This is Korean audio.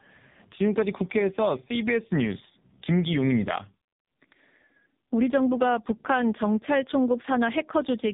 지금까지 국회에서 CBS 뉴스 김기용입니다. 우리 정부가 북한 정찰총국 산하 해커